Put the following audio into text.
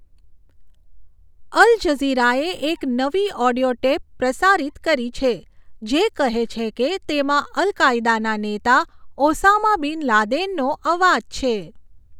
અલજઝીરાએ એક નવી audio tape પ્રસારિત કરી છે, જે કહે છે કે તેમાં અલ કાયદાના નેતા ઓસામા બિન લાદેનનો અવાજ છે.